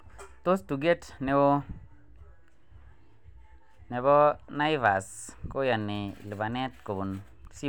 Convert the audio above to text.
Tos tugeet neo nebo Naivas koyoni lipanet kobun